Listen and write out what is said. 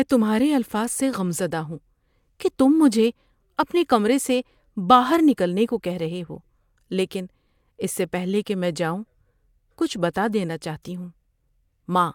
تمہارے الفاظ سے غم زدہ ہوں کہ تم مجھے اپنے کمرے سے باہر نکلنے کو کہہ رہے ہو، لیکن اس سے پہلے کہ میں جاؤں، کچھ بتا دینا چاہتی ہوں۔ (ماں)